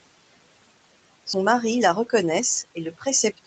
Son son mari la reconnaissent, et le précepteur